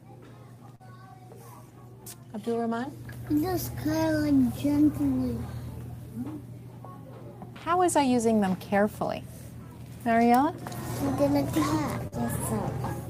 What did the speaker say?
Abdul Rahman? Just kind of like gently. How was I using them carefully? Mariella? You didn't cut yourself.